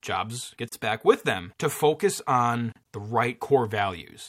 Jobs gets back with them to focus on the right core values.